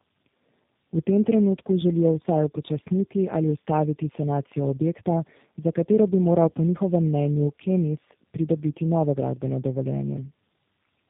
V tem trenutku želijo vsaj upočasniti ali ustaviti sanacijo objekta, za katero bi moral po njihovem mnenju Kemis pridobiti novo gradbeno dovoljenje.